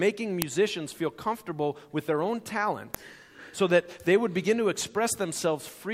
making musicians feel comfortable with their own talent so that they would begin to express themselves